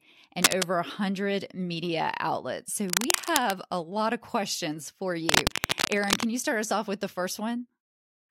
and over 100 media outlets. So we have a lot of questions for you. Aaron, can you start us off with the first one?